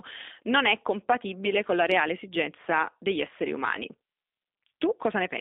non è compatibile con la reale esigenza degli esseri umani. Tu cosa ne